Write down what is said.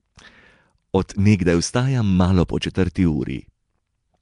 Od nekdaj vstajam malo po četrti uri.